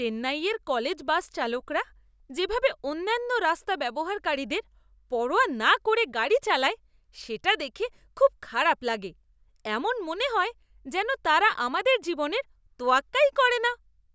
চেন্নাইয়ের college bus চালকরা যেভাবে অন্যান্য রাস্তা ব্যবহারকারীদের পরোয়া না করে গাড়ি চালায় সেটা দেখে খুব খারাপ লাগে। এমন মনে হয় যেন তারা আমাদের জীবনের তোয়াক্কাই করে না।